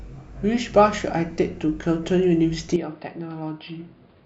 Which Bus should I Take to Curtin University of Technology